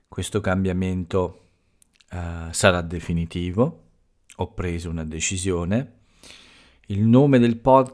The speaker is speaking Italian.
Questo cambiamento eh, sarà definitivo, ho preso una decisione il nome del